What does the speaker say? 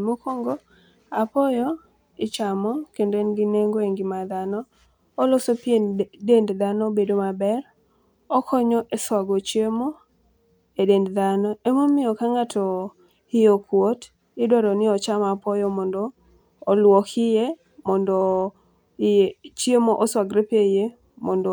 Mokwongo apoyo ichamo kendo en gi nengo e ngima dhano. Oloso pien dend dhano bedo maber okonyo e swago chiemo e dend dhano. Emomiyo ka ngato iye okuot idwaro ni ocham apoyo mondo oluok iye mondo iye chiemo oswagre eiye mondo